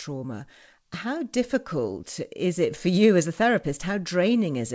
trauma. How difficult is it for you as a therapist? How draining is